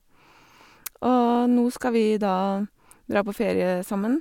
Og nå skal vi da dra på ferie sammen.